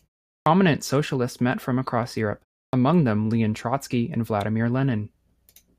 Prominent socialists met from across Europe, among them Leon Trotsky and Vladimir Lenin.